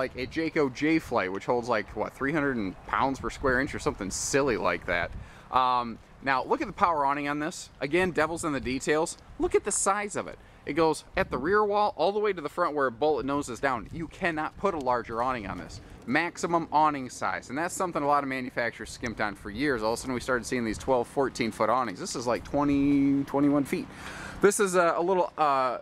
like a Jayco Jay Flight, which holds like, what, 300 pounds per square inch or something silly like that. Um, now, look at the power awning on this. Again, devil's in the details. Look at the size of it. It goes at the rear wall all the way to the front where a bullet nose is down. You cannot put a larger awning on this. Maximum awning size. And that's something a lot of manufacturers skimped on for years. All of a sudden we started seeing these 12, 14 foot awnings. This is like 20, 21 feet. This is a, a little uh,